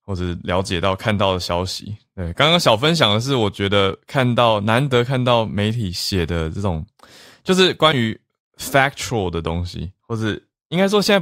或者了解到看到的消息，对，刚刚小分享的是，我觉得看到难得看到媒体写的这种，就是关于 factual 的东西，或者应该说现在